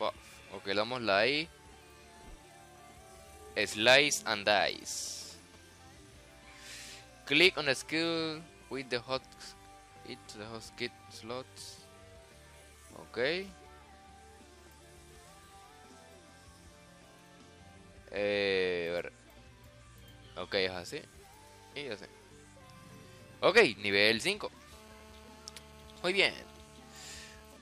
buff. Ok, damos la I. Slice and dice. Click on the skill with the hot it the hot slots. Ok. Eh, ok, es así. Y así. Ok, nivel 5. Muy bien.